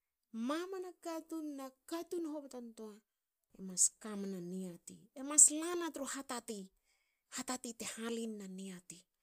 mamana katun na katun hobtontua mas ka mna niati. E mas la na tru hatati. Hatati te halinna niati.